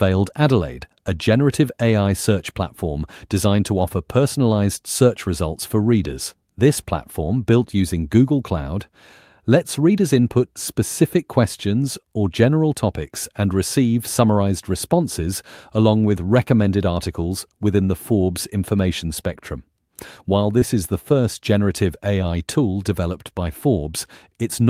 unveiled Adelaide, a generative AI search platform designed to offer personalized search results for readers. This platform, built using Google Cloud, lets readers input specific questions or general topics and receive summarized responses along with recommended articles within the Forbes information spectrum. While this is the first generative AI tool developed by Forbes, it's